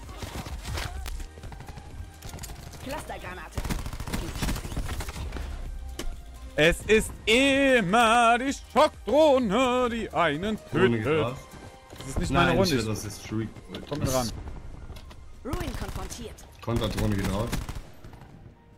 Clustergranate. Es ist immer die Schockdrohne, die einen tötet. Das ist nicht Nein, meine Runde. Shit, das ist Shriek. Komm dran. Ruin konfrontiert. Konterdrohne geht raus.